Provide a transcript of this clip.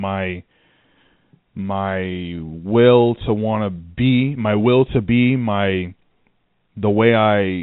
my my will to want to be, my will to be, my the way I